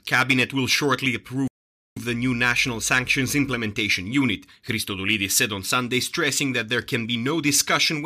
Cabinet will shortly approve the new National Sanctions Implementation Unit, Christodoulides said on Sunday, stressing that there can be no discussion